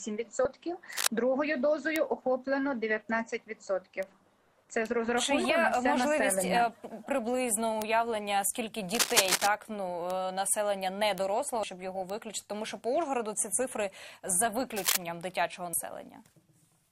другою дозою охоплено 19%. Це з розрахунку Чи є на можливість населення. Е, приблизно уявлення, скільки дітей так ну е, населення дорослого, щоб його виключити, тому що по Ужгороду ці цифри за виключенням дитячого населення.